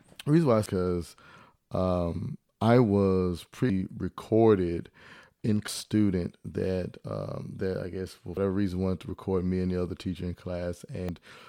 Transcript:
the reason why I because um, I was previously recorded in student that um, that I guess for, whatever reason wanted to record me and the other teacher in class, and